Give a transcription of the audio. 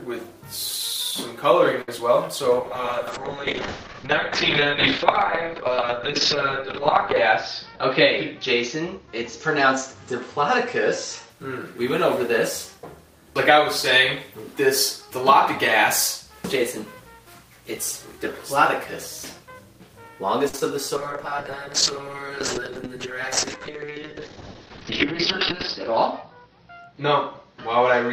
with some coloring as well. So uh, for only 1995, uh, this uh, ass. Okay, Jason, it's pronounced Diplodocus. Mm. We went over this. Like I was saying, this, the Loptogas. Jason, it's Diplodocus. Longest of the sauropod dinosaurs, lived in the Jurassic period. Did you research this at all? No. Why would I